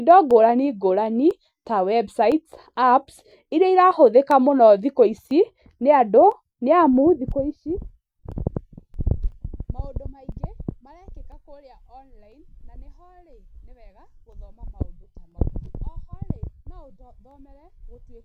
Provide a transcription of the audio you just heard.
indo ngũrani ngũrani ta website, apps iria irahũthĩka mũno thikũ ici, nĩ andũ, nĩ amu thikũ ici maũndũ maingĩ marekĩka kũrĩa online na nĩ ho rĩ, nĩ wega gũthoma maũndũ ta mau, oho rĩ no ũthomere gũtuĩka